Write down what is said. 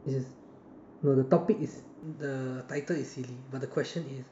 is no the topic is the title is silly but the question is